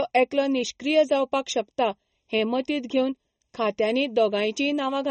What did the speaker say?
एकलो निश्क्रीय जावपाक शकता हें मतींत घेवन खात्यांनी दोगांयचींय नांवां